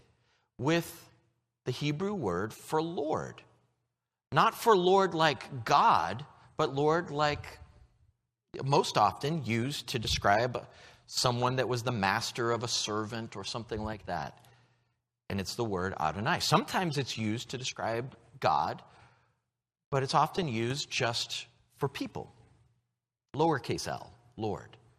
with the Hebrew word for Lord not for Lord like God, but Lord like most often used to describe someone that was the master of a servant or something like that. And it's the word Adonai. Sometimes it's used to describe God, but it's often used just for people. Lowercase l, Lord.